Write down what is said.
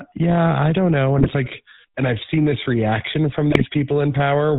yeah, I don't know. And it's like, and I've seen this reaction from these people in power